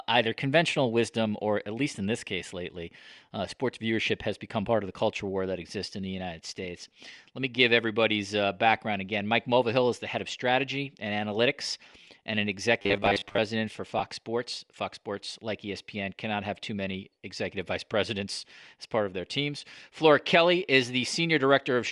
either conventional wisdom or, at least in this case lately, uh, sports viewership has become part of the culture war that exists in the United States. Let me give everybody's uh, background again. Mike Mulvihill is the head of strategy and analytics and an executive vice president for Fox Sports. Fox Sports, like ESPN, cannot have too many executive vice presidents as part of their teams. Flora Kelly is the senior director of